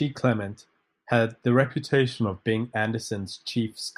Clement had the reputation of being Anderson's "chief